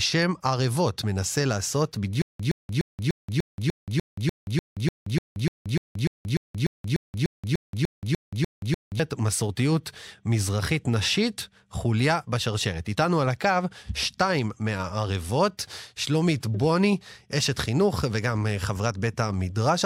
בשם ערבות, מנסה לעשות בדיוק מסורתיות מזרחית נשית, חוליה בשרשרת. איתנו על הקו שתיים מהערבות, שלומית בוני, אשת חינוך, וגם אה, חברת בית המדרש